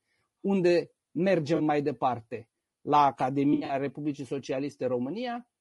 unde mergem mai departe, la Academia Republicii Socialiste România